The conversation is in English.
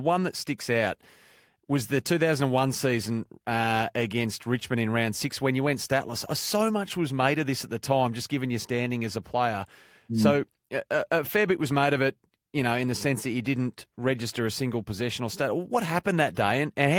one that sticks out was the 2001 season uh, against Richmond in round six when you went statless. So much was made of this at the time, just given your standing as a player. Mm. So a, a, fair bit was made of it, you know, in the sense that you didn't register a single possession or stat. What happened that day, and, and how